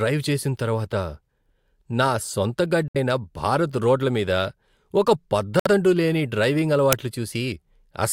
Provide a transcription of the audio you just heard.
drive చేసిన తరువాత, నా సొంత గడ్డ అయిన భారత్ రోడ్ల మీద ఒక పద్ధతంటూ లేని డ్రైవింగ్ అలవాట్లు చూసి